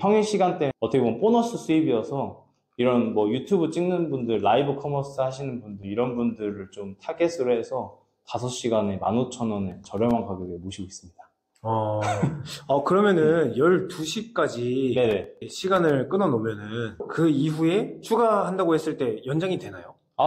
평일 시간대 어떻게 보면 보너스 수입이어서 이런 뭐 유튜브 찍는 분들, 라이브 커머스 하시는 분들 이런 분들을 좀 타겟으로 해서 5시간에 15,000원에 저렴한 가격에 모시고 있습니다. 어, 어 그러면은 12시까지 네네. 시간을 끊어 놓으면은 그 이후에 추가한다고 했을 때 연장이 되나요?